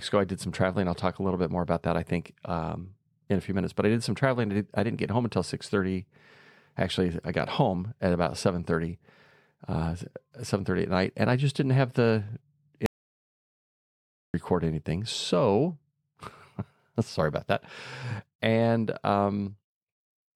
ago, I did some traveling. I'll talk a little bit more about that, I think, um, in a few minutes. But I did some traveling. I, did, not get home until 6.30. Actually, I got home at about 7.30, uh, 7.30 at night. And I just didn't have the record anything. So, sorry about that. And um,